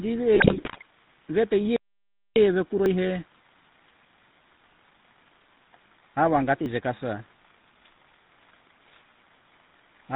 tidiri ae veto eai eve kuroie awa anga tise kasoa